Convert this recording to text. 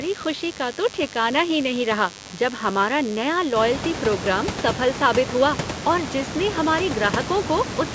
ख़ुशी का तो ठिकाना ही नहीं रहा जब हमारा नया लॉयल्टी प्रोग्राम सफल साबित हुआ और जिसने हमारे ग्राहकों को